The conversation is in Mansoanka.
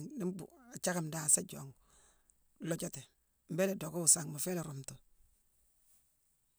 ithiigh-ni-mbhuu-ajaackame dan sa jongu, loojaati. Mbéélé idocka wuu sangima foo ila ruuntu.